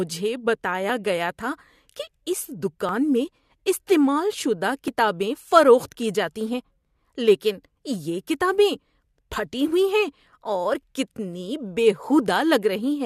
مجھے بتایا گیا تھا کہ اس دکان میں استعمال شدہ کتابیں فروخت کی جاتی ہیں لیکن یہ کتابیں پھٹی ہوئی ہیں اور کتنی بیہودہ لگ رہی